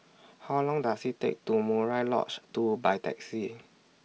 How Long Does IT Take to Murai Lodge two By Taxi